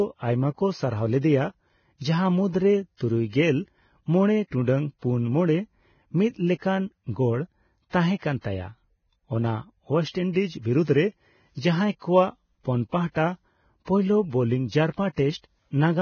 ᱟᱭᱢᱟᱠᱚ ᱥᱟᱨᱦᱟᱣ ᱞᱮᱫᱮᱭᱟ ᱡᱟᱸᱦᱟ ᱢᱩᱫᱽ ᱨᱮ ᱛᱩᱨᱩᱭᱜᱮᱞ ᱢᱚᱲᱮ ᱴᱩᱰᱟᱹᱜ ᱯᱩᱱ ᱢᱚᱲᱮ ᱢᱤᱛᱞᱮᱠᱟᱱ ᱜᱚᱲ ᱛᱟᱸᱦᱮ ᱠᱟᱱ ᱛᱟᱭᱟ ᱚᱱᱟ ᱳᱭᱮᱥᱴ ᱤᱱᱰᱤᱡᱽ ᱵᱤᱨᱩᱫᱽ ᱨᱮ, ᱡᱟᱦᱟᱭ ᱠᱚᱣᱟᱜ ᱯᱳᱱᱯᱟᱦᱟᱴᱟ ᱯᱳᱭᱞ ᱵᱳᱞᱤᱝ ᱡᱟᱨᱯᱟ ᱴᱮᱥᱴ ᱱᱟᱜᱟᱢ